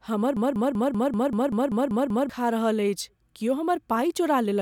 हमर देखा रहल अछि? क्यौ हमर पाइ चोरा लेलक